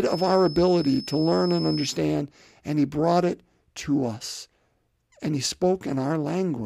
of our ability to learn and understand, and He brought it to us. And He spoke in our language.